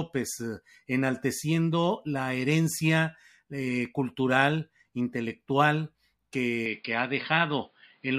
López, eh, enalteciendo la herencia eh, cultural, intelectual que, que, ha dejado. En